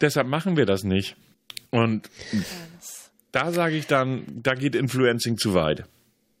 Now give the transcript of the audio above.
Deshalb machen wir das nicht. Und da sage ich dann, da geht Influencing zu weit.